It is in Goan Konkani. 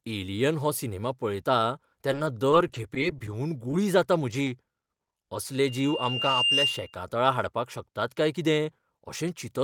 "एलियन" हो सिनेमा पळयतां तेन्ना दर खेपे भिवून गुळी जाता म्हजी. असले जीव आमकां आपल्या शेकातळा हाडपाक शकतात काय कितें अशें चिंतत